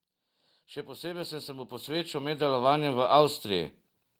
Še posebej sem se mu posvečal med delovanjem v Avstriji.